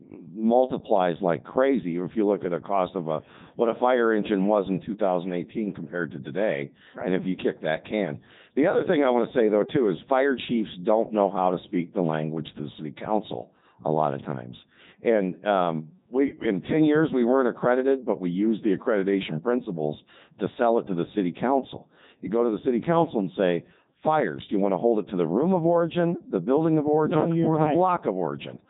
multiplies like crazy if you look at a cost of a what a fire engine was in 2018 compared to today right. and if you kick that can the other thing i want to say though too is fire chiefs don't know how to speak the language to the city council a lot of times and um, we in 10 years we weren't accredited but we used the accreditation principles to sell it to the city council you go to the city council and say fires do you want to hold it to the room of origin the building of origin no, or right. the block of origin